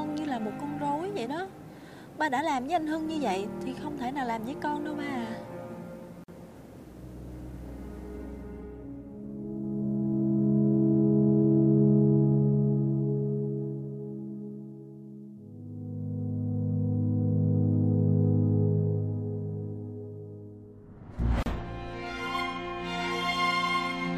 như là một con rối vậy đó Ba đã làm với anh Hưng như vậy Thì không thể nào làm với con đâu ba à